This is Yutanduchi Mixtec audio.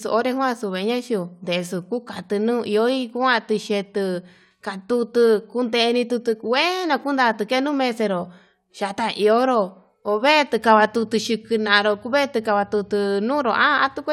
onre njuanxuu venia yu'u ndexuu kukate no'o iho hi kuduu yetuu katutu kundeni tutu, nguenu kundate kenumexero chata ionró ovetuu kavatuu, nduxhi kunaru ovetu vatutu nunró ha'a